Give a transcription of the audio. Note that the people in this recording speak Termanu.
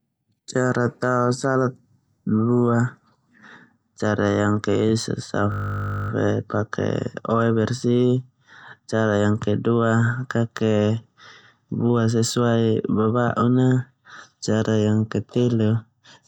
Cara tao salad buah, cara yang ke esa safe buah pake oe bersih, cara yang ke dua kaken buah sesuai baba'un, cara yang ke telu